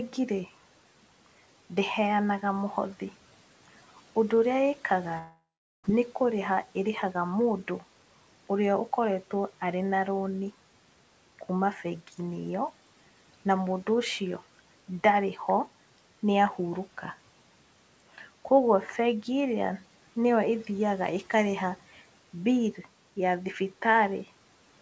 Bengi rĩ ndĩheanaga mũhothi, ũndũ ũrĩa ĩkaga nĩ kũrĩha ĩrĩhaga mũndũ ũrĩa ũkoretwo arĩ na rũni kuuma bengi-inĩ ĩyo, na mũndũ ũcio ndarĩ ho nĩ ahurũka. Koguo bengi ĩrĩa nĩyo ĩthiaga ĩkarĩha bill ya thibitarĩ